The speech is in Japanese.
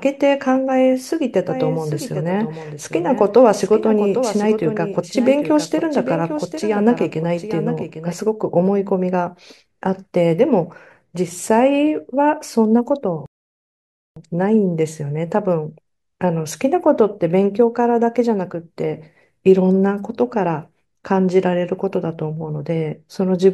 けて考えすぎてたと思うんですよね。好きなことは仕事にしないというか、こっち勉強してるんだから、こっちやんなきゃいけないっていうのがすごく思い込みがあって、でも、実際はそんなことないんですよね。多分あの好きなことって勉強からだけじゃなくっていろんなことから感じられることだと思うのでその自